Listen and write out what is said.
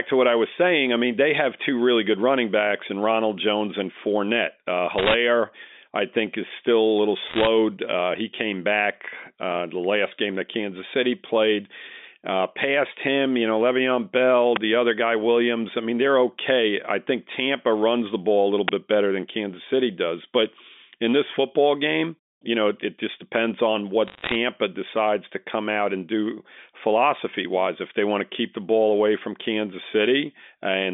to what I was saying, I mean, they have two really good running backs in Ronald Jones and Fournette. Uh, Helaire, I think, is still a little slowed. Uh, he came back uh, the last game that Kansas City played. Uh, past him, you know, Le'Veon Bell, the other guy, Williams. I mean, they're okay. I think Tampa runs the ball a little bit better than Kansas City does. But in this football game, you know, it, just depends on what Tampa decides to come out and do philosophy wise. If they want to keep the ball away from Kansas City and